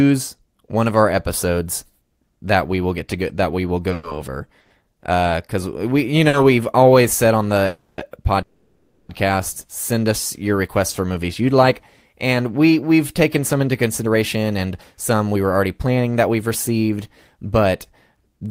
one of our episodes that we will get to go, that we will go over. Because uh, we, you know, we've always said on the podcast, send us your requests for movies you'd like, and we we've taken some into consideration, and some we were already planning that we've received. But